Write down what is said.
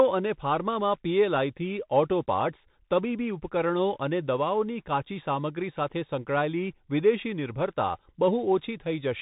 અને ફાર્મામાં પીએલઆઈથી ઑટો પાર્ટ્સ, તબીબી ઉપકરણો અને દવાઓની કાચી સામગ્રી સાથે સંકળાયેલી વિદેશી નિર્ભરતા બહુ ઓછી થઈ જશે.